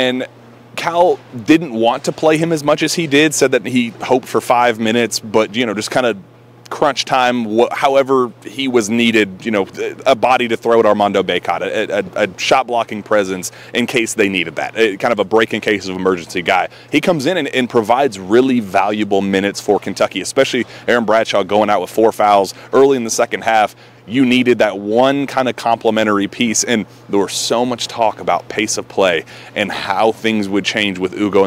And Cal didn't want to play him as much as he did, said that he hoped for five minutes, but, you know, just kind of crunch time, however he was needed, you know, a body to throw at Armando Bacot, a, a, a shot blocking presence in case they needed that, a, kind of a break in case of emergency guy. He comes in and, and, provides really valuable minutes for Kentucky, especially Aaron Bradshaw going out with four fouls early in the second half. You needed that one kind of complementary piece, and there was so much talk about pace of play and how things would change with Ugo in